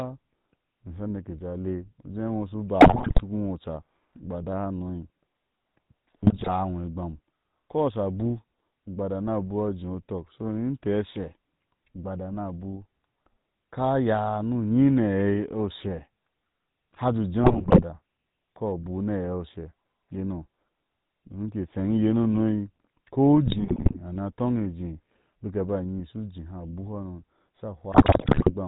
ni ha aneke a jeé ale u jé iŋo u shu ba, haŋu tuk iŋo oca, ugbada hamo u jaa iŋo oca, ugbada hamo u jaaiŋo igam. ko shia abu, ugbada ni abu a jeéi utɔk, so ni mte ashɛ ugbada ni abu aka yaa ni u nyi ni aei oshɛ haŋ u jé jéé ino ugbada ni a abu ni aɛi oshɛ yeno, domi ke hweŋ iye nɔnɔ ko u jéé a n i a toŋe e jé a bika ba nyi u shu jée` he abu hano nia hwa nia taki igbam,